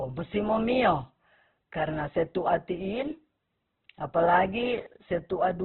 musimomio karna setua ti'in apalagi setu'a